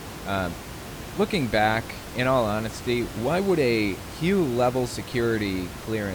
um, Looking back, in all honesty, why would a Q level security clearance